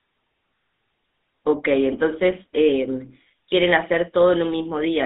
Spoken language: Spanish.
Ok, entonces em, quieren hacer todo en un mismo día,